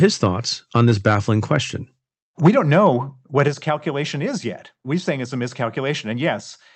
his thoughts on this baffling question. We don't know what his calculation is yet. We're saying it's a miscalculation. And yes,